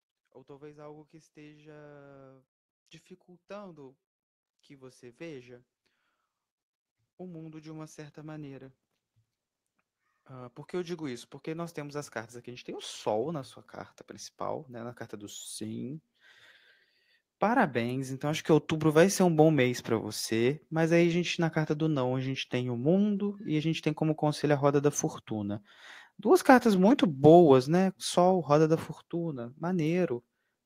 ou talvez algo que esteja dificultando que você veja o mundo de uma certa maneira. Ah, por que eu digo isso? Porque nós temos as cartas aqui. A gente tem o Sol na sua carta principal, né? Na carta do Sim. Parabéns. Então acho que outubro vai ser um bom mês para você. Mas aí a gente na carta do Não a gente tem o Mundo e a gente tem como conselho a Roda da Fortuna. Duas cartas muito boas, né? Sol, Roda da Fortuna, maneiro.